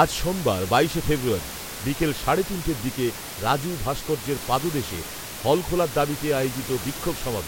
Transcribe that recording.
আজ সোমবার, বাইশে ফেব্রুয়ারি, বিকেল সাড়ে তিনটের দিকে রাজু ভাস্কর্যের পাদদেশে, হল খোলার দাবিতে আয়োজিত বিক্ষোভ সমাবেশ